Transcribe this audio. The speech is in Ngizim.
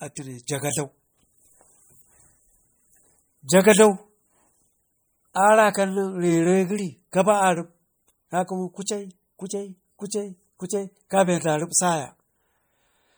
atune ja gadlau, jagadlau a rakannen rere gəri a rib ka kəmu kucai kucai kucai kabe da rib saya